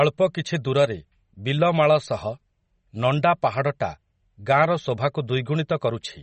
ଅଳ୍ପ କିଛି ଦୂରରେ, ବିଲମାଳ ସହ, ନଣ୍ଡା ପାହାଡ଼ଟା, ଗାଁର ଶୋଭାକୁ ଦ୍ୱିଗୁଣିତ କରୁଛି ।